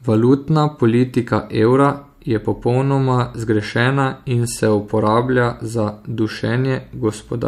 Valutna politika evra je popolnoma zgrešena in se uporablja za dušenje